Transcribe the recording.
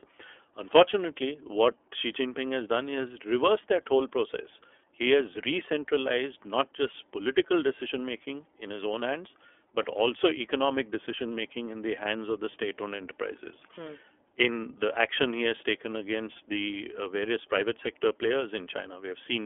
Unfortunately, what Xi Jinping has done is reversed that whole process. He has re-centralized not just political decision making in his own hands, but also economic decision making in the hands of the state owned enterprises. Hmm. In the action he has taken against the uh, various private sector players in China, we have seen